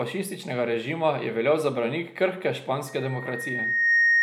fašističnega režima je veljal za branik krhke španske demokracije.